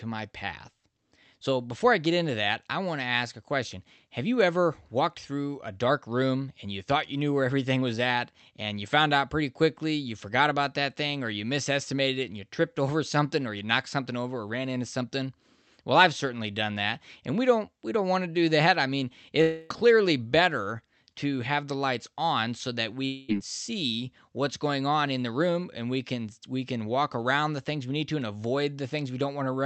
to my path. So before I get into that, I want to ask a question. Have you ever walked through a dark room and you thought you knew where everything was at and you found out pretty quickly you forgot about that thing or you misestimated it and you tripped over something or you knocked something over or ran into something? Well, I've certainly done that. And we don't we don't want to do that. I mean, it's clearly better to have the lights on so that we can see what's going on in the room and we can we can walk around the things we need to and avoid the things we don't want to run